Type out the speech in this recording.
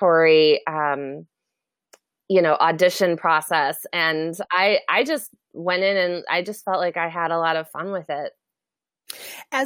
um, you know audition process and i i just went in and i just felt like i had a lot of fun with it as